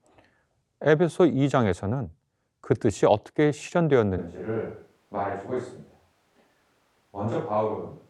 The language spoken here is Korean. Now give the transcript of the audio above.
에베소 2장에서는 그 뜻이 어떻게 실현되었는지를 말해주고 있습니다. 먼저 바울은